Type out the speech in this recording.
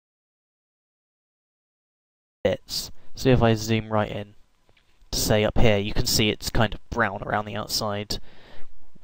bits. So if I zoom right in, to say up here, you can see it's kind of brown around the outside